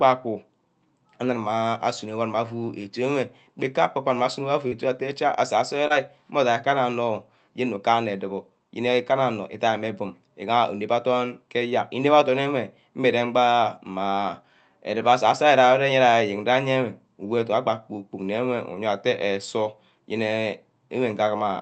ke aku anor guma asunor igun afu itu enwe, igam ke ogun idoh te sai asunai anor dai ikanna onor yen nu kana onor edubor, yene ikana anor idai mme bum, igaha inep adorn bia, inep adorn enwe mmi rem ba ma edubor asa-sor arear jaha eyen ger yeneh gee edunck abe kpor-kpork nne enwe udowo afte ah sur yene enwe nga